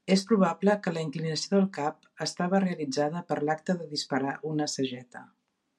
És probable que la inclinació del cap estava realitzada per l'acte de disparar una sageta.